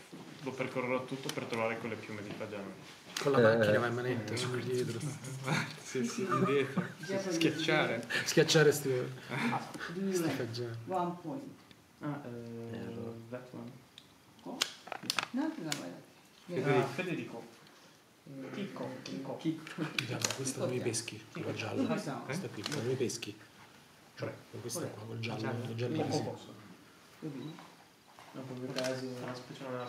lo percorrerò tutto per trovare quelle piume di Fagiano. Con la eh, macchina vai manetta, eh, indietro. sì, sì, indietro. Schiacciare. Schiacciare sti, sti Fagiano. One point. Ah, eh, that one. Oh? No, prima Federico. Chicco, chicco, chicco. Questo non mi peschi, quello giallo. Questo qui, non mi peschi. Cioè, questo qua, col giallo, giallo. Io posso nel proprio caso una specie, una